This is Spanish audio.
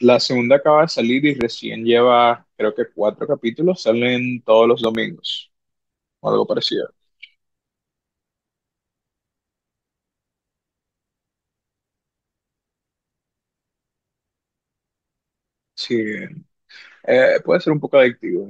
La segunda acaba de salir y recién lleva, creo que cuatro capítulos. Salen todos los domingos o algo parecido. Sí, eh, puede ser un poco adictivo,